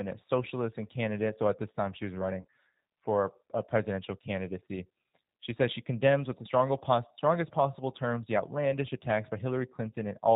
feminist, socialist, and candidate, so at this time she was running for a presidential candidacy. She says she condemns with the strongest possible terms the outlandish attacks by Hillary Clinton and